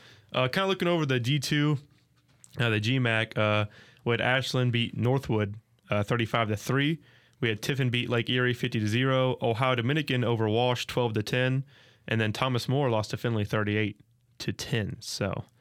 uh, kind of looking over the G two, uh, the GMAC. Uh, we had Ashland beat Northwood uh, thirty five to three. We had Tiffin beat Lake Erie fifty to zero. Ohio Dominican over Walsh twelve to ten, and then Thomas More lost to Findlay thirty eight to ten. So